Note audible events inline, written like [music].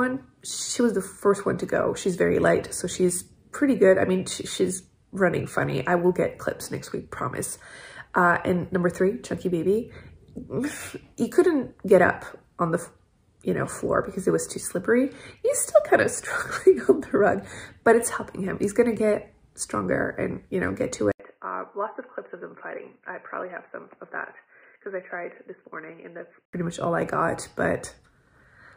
one, she was the first one to go. She's very light, so she's pretty good. I mean, she, she's running funny. I will get clips next week, promise. Uh, and number three, Chunky Baby. [laughs] You couldn't get up on the, you know, floor because it was too slippery. He's still kind of [laughs] struggling on the rug, but it's helping him. He's going to get stronger and, you know, get to it. Uh, lots of clips of them fighting. I probably have some of that because I tried this morning and that's pretty much all I got, but